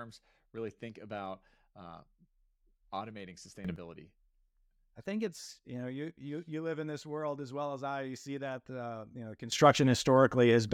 firms really think about uh, automating sustainability? I think it's you know you you you live in this world as well as I. You see that uh, you know construction historically has